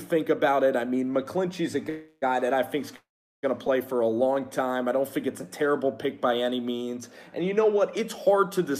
think about it, I mean, McGlinchey's a guy that I think is going to play for a long time. I don't think it's a terrible pick by any means. And you know what? It's hard to